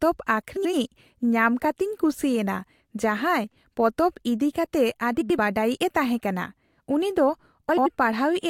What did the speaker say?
ᱟᱹᱠᱷᱨᱤᱧᱤᱡ ᱧᱟᱢ ᱠᱟᱛᱮᱧ ᱠᱩᱥᱤᱭᱮᱱᱟ ᱡᱟᱦᱟᱸᱭ ᱯᱚᱛᱚᱵ ᱤᱫᱤ ᱠᱟᱛᱮᱜ ᱟᱹᱰᱤ ᱵᱟᱰᱟᱭᱤᱡᱼᱮ ᱛᱟᱦᱮᱸᱠᱟᱱᱟ ᱾ ᱩᱱᱤ ᱫᱚ ᱚᱞᱼᱯᱟᱲᱦᱟᱣᱤᱡ